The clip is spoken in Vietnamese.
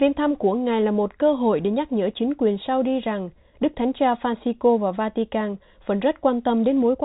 viếng thăm của Ngài là một cơ hội để nhắc nhở chính quyền Saudi rằng Đức Thánh Cha Francisco và Vatican vẫn rất quan tâm đến mối quan